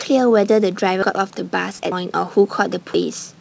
clear whether the driver got off the bus at point or who called the Police